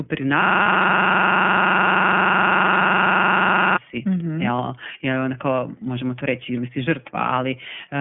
junak spasi. Mm-hmm. onda kao, možemo to reći, ili si žrtva, ali uh,